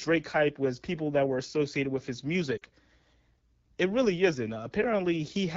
Drake hype was people that were associated with his music it really isn't. apparently, he